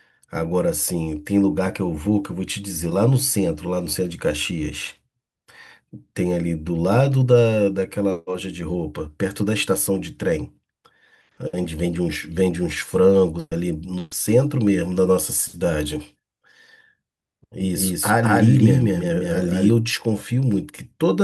Agora sim, tem lugar que eu vou que eu vou te dizer, lá no centro, lá no centro de Caxias, tem ali do lado da, daquela loja de roupa, perto da estação de trem. A gente vende uns, vende uns frangos ali no centro mesmo da nossa cidade. Isso. Ali, minha, minha- ali eu desconfio muito, que toda.